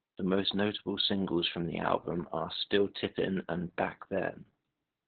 The most notable singles from the album are "Still Tippin'" and "Back Then".